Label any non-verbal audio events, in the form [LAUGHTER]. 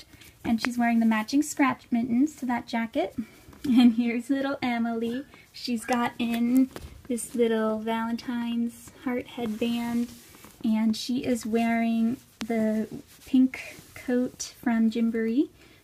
and she's wearing the matching scratch mittens to that jacket [LAUGHS] and here's little Emily she's got in this little Valentine's heart headband and she is wearing the pink coat from Gymboree